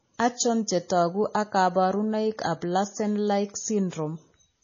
Achon chetogu ak kaborunoik ab larsen like syndrome